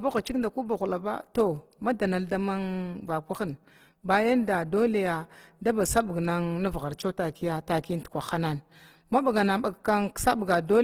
hwachik ndakwi ba hwlaba, madanal dama vakwaha bayan da dole daba saɓə nbhar cewa taki ndakwahan ma ɓagana bag ksaɓə dole